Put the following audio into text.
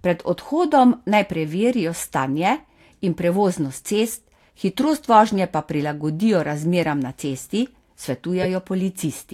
Pred odhodom naj preverijo stanje in prevoznost cest, hitrost vožnje pa prilagodijo razmeram na cesti, svetujejo policisti.